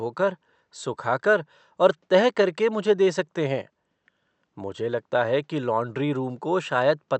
कर, सुखा कर और तह करके मुझे दे सकते हैं। मुझे लगता है कि लॉन्ड्री रूम को शायद